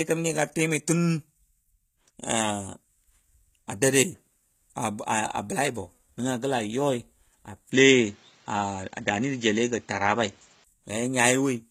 tɨmi tun adede a bəlaibo nəngɔ a gəla ba a fəlen dani da jele gɔ Tarabai ya nyai woi